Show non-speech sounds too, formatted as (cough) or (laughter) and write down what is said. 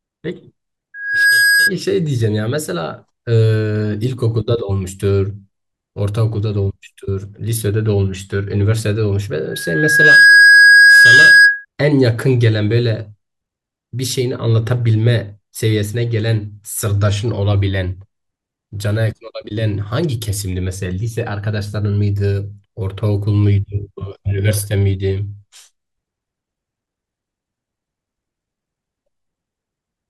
(laughs) Peki Şey, peki şey diyeceğim ya mesela e, ilkokulda da olmuştur, ortaokulda da olmuştur, lisede de olmuştur, üniversitede de olmuş. Ve şey mesela sana en yakın gelen böyle bir şeyini anlatabilme seviyesine gelen sırdaşın olabilen, cana yakın olabilen hangi kesimdi mesela? Lise arkadaşların mıydı, ortaokul muydu, üniversite miydi?